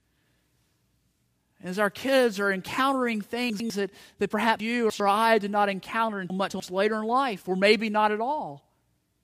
As our kids are encountering things that, that perhaps you or I did not encounter until much later in life, or maybe not at all.